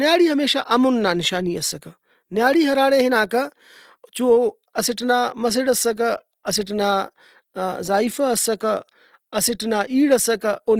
نیاڑی ہمیشہ امُن نا نشانی اسکہ نیاڑی ہراڑے ہناکہ چو مسڑ اسکہ اسٹ نا ذائیفہ اسکہ اسٹ نا ایڑ اسکہ او